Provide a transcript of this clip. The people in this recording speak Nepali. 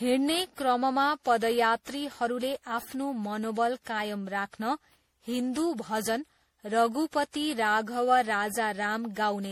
हिँड्ने क्रममा पदयात्रीहरूले आफ्नो मनोबल कायम राख्न हिन्दु भजन रघुपति राघव राजा राम गाउने